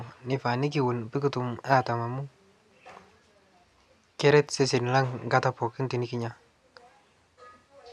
piikitum atam amu keret seseni lang nkata pooki tinikinya